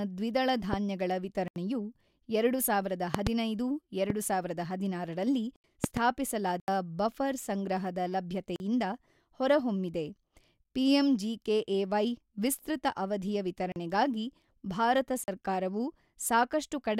ದ್ವಿದಳ ಧಾನ್ಯಗಳ ವಿತರಣೆಯು ಎರಡು ಸಾವಿರದ ಹದಿನೈದು ಎರಡು ಸಾವಿರದ ಹದಿನಾರರಲ್ಲಿ ಸ್ಥಾಪಿಸಲಾದ ಬಫರ್ ಸಂಗ್ರಹದ ಲಭ್ಯತೆಯಿಂದ ಹೊರಹೊಮ್ಮಿದೆ ಪಿಎಂಜಿಕೆಎವೈ ವಿಸ್ತೃತ ಅವಧಿಯ ವಿತರಣೆಗಾಗಿ ಭಾರತ ಸರ್ಕಾರವು ಸಾಕಷ್ಟು